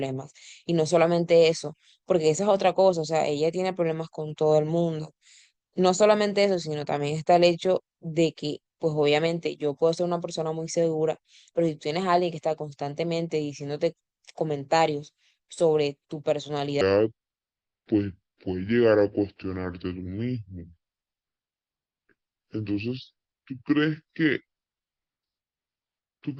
problemas? Y no solamente eso, porque esa es otra cosa, o sea, ella tiene problemas con todo el mundo. No solamente eso, sino también está el hecho de que, pues obviamente yo puedo ser una persona muy segura, pero si tú tienes a alguien que está constantemente diciéndote comentarios sobre tu personalidad, pues puede llegar a cuestionarte tú mismo. Entonces, ¿tú crees que, tú